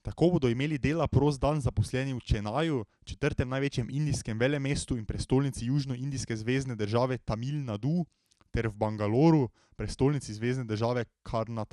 Tako bodo imeli dela prost dan zaposleni v Čenaju, četrtem največjem indijskem velemestu in prestolnici južnoindijske zvezne države Tamil Nadu, ter v Bangaloru, prestolnici zvezne države Karnataka.